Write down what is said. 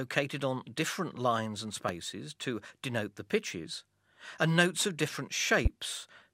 located on different lines and spaces to denote the pitches, and notes of different shapes